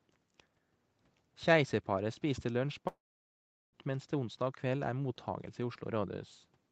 Keiserparet spiste lunsj slott, mens det onsdag kveld er mottakelse i Oslo rådhus.